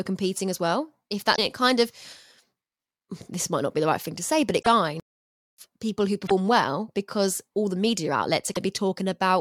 competing as well. If that's it kind of, this might not be the right thing to say, but it shine people who perform well because all the media outlets are to be talking about